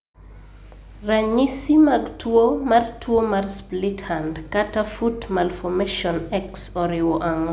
Ranyisi mag tuwo mar tuwo mar Split hand/foot malformation X oriwo ang'o?